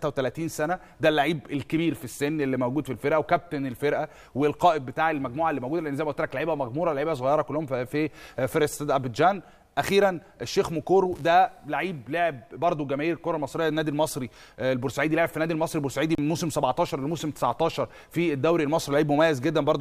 36 سنه ده اللعيب الكبير في السن اللي موجود في الفرقه وكابتن الفرقه والقائد بتاع المجموعه اللي موجوده لان زي ما قلت لك لعيبه مغموره لعيبه صغيره كلهم في فيرست ابيجان اخيرا الشيخ مكورو ده لعيب لعب برضه جماهير الكره المصريه النادي المصري آه، البورسعيدي لعب في النادي المصري البورسعيدي من موسم 17 لموسم 19 في الدوري المصري لعيب مميز جدا برضه